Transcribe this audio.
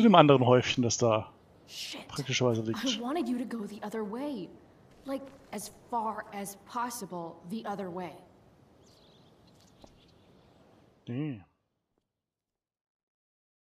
dem anderen Häufchen, das da Shit. praktischerweise liegt. I wanted you to go the other way. Like as far as possible the other way. Nee.